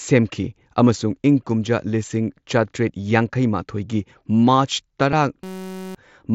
ꯁꯦꯝꯈꯤ ꯑꯃꯁꯨꯡ ꯏꯪ ꯀꯨꯝꯖꯥ ꯂꯤꯁꯤꯡ ꯆꯥꯇ꯭ꯔꯦꯠ ꯌꯥꯡꯈꯩ ꯃꯥꯊꯣꯏꯒꯤ ꯃꯥꯔꯆ ꯇꯔꯥ